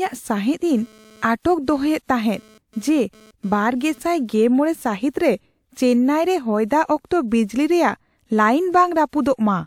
ᱤᱧᱟᱹᱜ ᱥᱟᱸᱦᱮᱫ ᱤᱧ ᱟᱴᱚᱠ ᱫᱚᱦᱚᱭᱮᱫ ᱛᱟᱦᱮᱸᱜ ᱡᱮ ᱒᱐᱑᱕ ᱥᱟᱹᱦᱤᱛ ᱨᱮ ᱪᱮᱱᱱᱟᱭ ᱨᱮ ᱦᱚᱭᱫᱟᱜ ᱚᱠᱛᱚ ᱵᱤᱡᱽᱞᱤ ᱨᱮᱭᱟᱜ ᱞᱟᱭᱤᱱ ᱵᱟᱝ ᱨᱟᱹᱯᱩᱫᱚᱜ ᱢᱟ ᱾